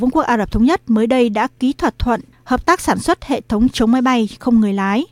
vương quốc Ả Rập Thống Nhất mới đây đã ký thỏa thuận hợp tác sản xuất hệ thống chống máy bay không người lái.